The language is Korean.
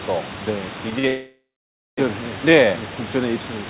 네, 국전에, 이제, 예. 네. 네, 국전에 입선했죠.